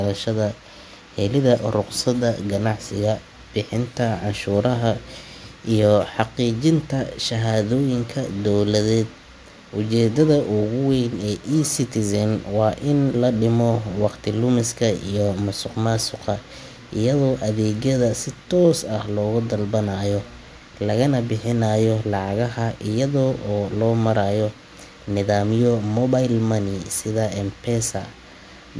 dhalashada, helidda rukhsadda ganacsiga, bixinta canshuuraha, iyo xaqiijinta shahaadooyin dowladeed. Ujeeddada ugu weyn ee eCitizen waa in la dhimo waqti lumiska iyo musuqmaasuqa iyadoo adeegyada si toos ah looga dalbanayo, lagana bixinayo lacagaha iyada oo loo marayo nidaamyo mobile money sida M-Pesa.